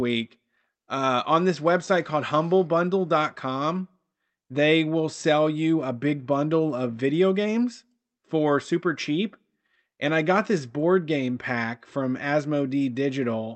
week uh, on this website called HumbleBundle.com. They will sell you a big bundle of video games for super cheap. And I got this board game pack from Asmodee Digital